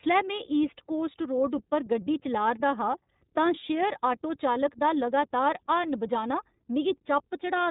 जिसलै में east coast road उप्पर गड्डी चलाऽ 'रदा हा तां शेयर आटो चालक दा लगातार हार्न बजाना मिगी चप चढ़ाऽ